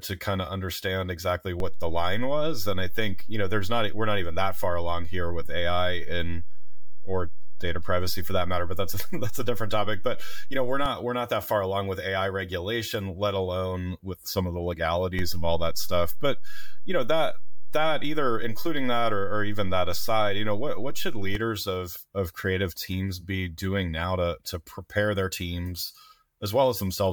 to kind of understand exactly what the line was and i think you know there's not we're not even that far along here with ai and or data privacy for that matter but that's a, that's a different topic but you know we're not we're not that far along with ai regulation let alone with some of the legalities of all that stuff but you know that that either including that or, or, even that aside you know what what should leaders of of creative teams be doing now to to prepare their teams as well as themselves